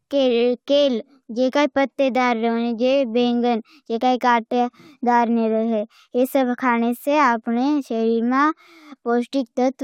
केल। जे काई पते दार रोने जे बेंगन जे काई काटे दार नहीं रोहें। ये सब खाने से अपने सेरीर में पॉष्टिक